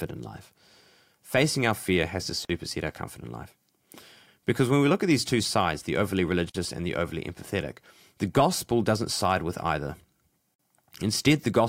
in life. Facing our fear has to supersede our comfort in life. Because when we look at these two sides, the overly religious and the overly empathetic, the gospel doesn't side with either. Instead, the